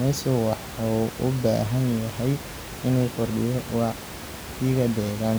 Kalluumeysigu wuxuu u baahan yahay inuu kordhiyo wacyiga deegaanka.